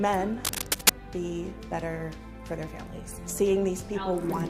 men be better for their families. Seeing these people want